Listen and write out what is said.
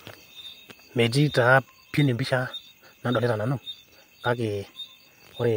Metii taa pi empisha eneweji nadolita nanu kake ore